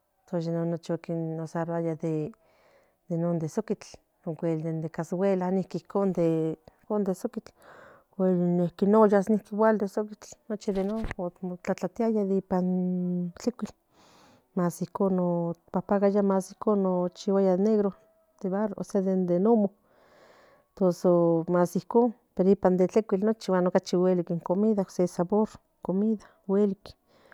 usaruaya in sukitl ocuel in cascueguela in oyas nochi de non in tecuilt más icon negro de barro de non más icon pero ipan o se sabor in comida